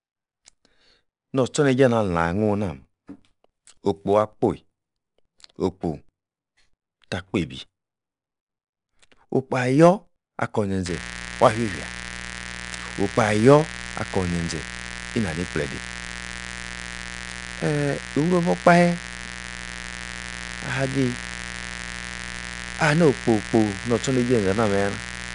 nor-tchor neijei mah-ala-hnuh nah meh okpo ah-kpoi, okpo tah-kpeibi, okpo-ah-yorm akor zen-zen wah feifia okpo ah-yor akor zen-zen ina-ni kpledei eeeh uwrueibor okpahe, ahagi, ah-no-kpo-kpo nor-tchornrijri enza-nah meyah-nah